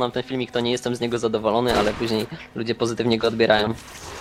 ten filmik, to nie jestem z niego zadowolony, ale później ludzie pozytywnie go odbierają.